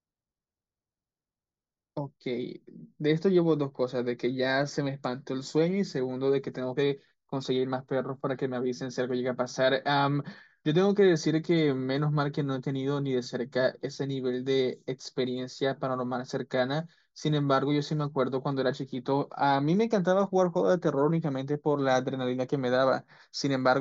Ok, de esto llevo dos cosas, de que ya se me espantó el sueño y segundo, de que tengo que conseguir más perros para que me avisen si algo llega a pasar. Am, yo tengo que decir que menos mal que no he tenido ni de cerca ese nivel de experiencia paranormal cercana. Sin embargo, yo sí me acuerdo cuando era chiquito, a mí me encantaba jugar juegos de terror únicamente por la adrenalina que me daba. Sin embargo,